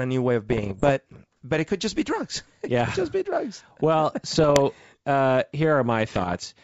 of new way of being, but, but it could just be drugs. It yeah. just be drugs. well, so, uh, here are my thoughts